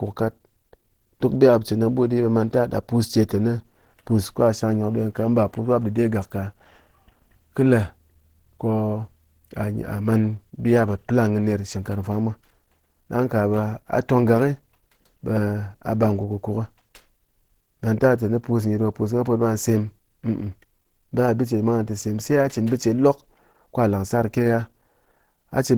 akuk kat, duk bi ghá po chɨn kɨni kɨ but di ɓe mantang ghá dap pus che téne pus ko ghá shang nyok ɗo nyi kanɗang ba pus wap kɨ dɨde gak ka, kɨ le ko ghá man bi ghá po plan kɨ nyi ner shɨk nkarng fa mwa, dang ka be a tong gak be a bar ngo kukuk, mantang a tenɨ pus nyi do pus ghá put be ghá sem eh eh ba bice mwa nang nte sem, sai ghá chɨn bice lok ko ghá láng sar nkeghá, a chɨn